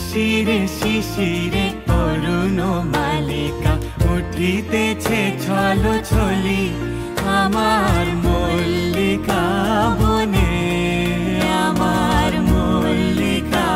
শিশিরে শিশিরে অরুণ মালিকা উঠিতেছে ছল ছলি আমার